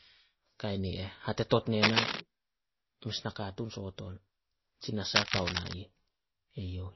kain i eh. Hatetot ne na mes nakatuun soot on, tsi nasah kao na ih.